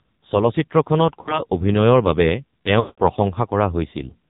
চলচ্চিত্ৰখনত অভিনয়ৰ বাবে তেওঁক প্ৰশংসা কৰা হৈছিল।